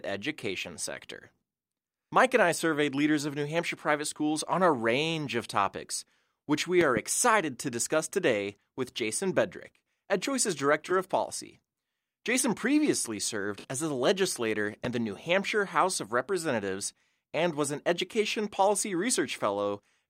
education sector. Mike and I surveyed leaders of New Hampshire private schools on a range of topics, which we are excited to discuss today with Jason Bedrick, EdChoice's Director of Policy. Jason previously served as a legislator in the New Hampshire House of Representatives and was an Education Policy Research Fellow